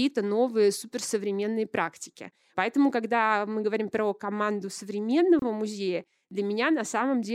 какие-то новые суперсовременные практики. Поэтому, когда мы говорим про команду современного музея, для меня на самом